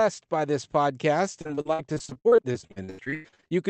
blessed by this podcast and would like to support this ministry, you can